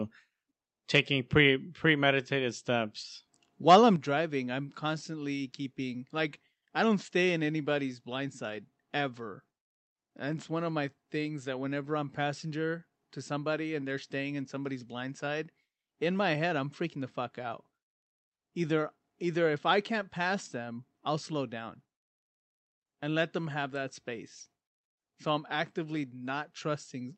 taking pre premeditated steps? While I'm driving, I'm constantly keeping like I don't stay in anybody's blind side ever. And it's one of my things that whenever I'm passenger to somebody and they're staying in somebody's blind side, in my head I'm freaking the fuck out. Either either if I can't pass them I'll slow down and let them have that space. So I'm actively not trusting